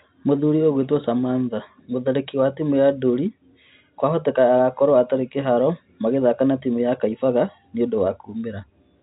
Mũthuri ũgũĩtwo Samantha: Mũtharĩkĩri wa timu ya Ndũruri kwahoteka agakorwo atarĩ kĩhaaro magĩthaka na timu ya Kaimbaga nĩũndũ wa kũũmĩra.